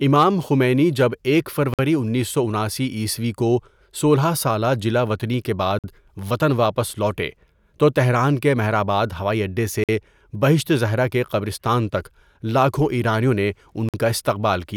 امام خمینى جب ایک فرورى انیس سو اناسی عیسوی كو سولہ سالہ جلا وطنی کے بعد وطن واپس لوٹے تو تہران کے مہر آباد ہوائی اڈے سے بہشت زہرا کے قبرستان تک لاکھوں ایرانیوں نے ان کا استقبال